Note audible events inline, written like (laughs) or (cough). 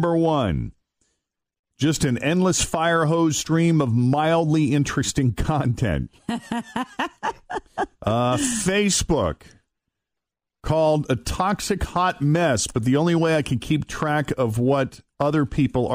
one. Just an endless fire hose stream of mildly interesting (laughs) content. uh, Facebook called a toxic hot mess, but the only way I can keep track of what other people